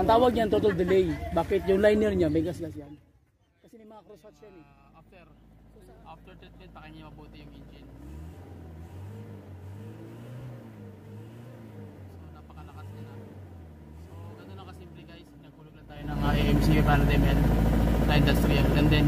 Ang tawag niyan total delay. Bakit yung liner niya may gas-gas yan? Kasi ni mga crosshatch yan eh. Ah, after after treatment baka niya mabuti yung engine. So napakalakas niya na. So ganun lang kasimple guys. Nagkulog lang tayo ng uh, AMC 500 ml na industrial. And then